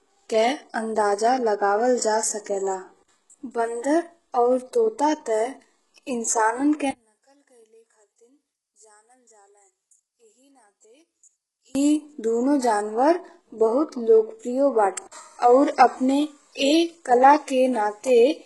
के अंदाजा लगावल जा सकेला। बंदर और तोता त इंसानन के नकल कइले खातिर जानल जाले। एही नाते ए दुनों जनवर बहुत लोकप्रिय बाटे और अपने एह कला के नाते